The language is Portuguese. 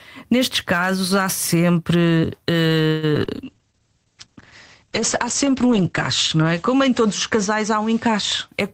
nestes casos há sempre. Uh, há sempre um encaixe, não é? Como em todos os casais há um encaixe. É